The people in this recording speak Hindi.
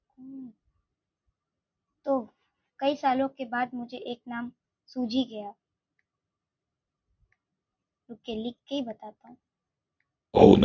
रखूं तो कई सालों के बाद मुझे एक नाम सूझी गया रुके लिख के ही बताता हूँ oh,